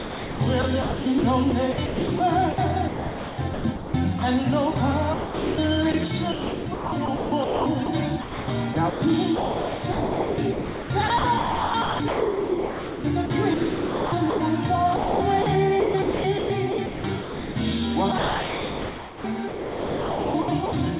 Will there be no neighbor? I know